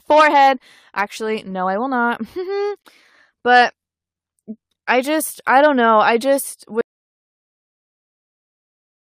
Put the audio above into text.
forehead. Actually, no, I will not. but I just, I don't know. I just was tell